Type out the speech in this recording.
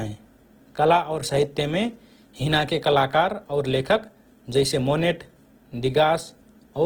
हएँ । कला और साहित्यमे हिनाके कलाकार और लेखक जैसे मोनेट, डिगास,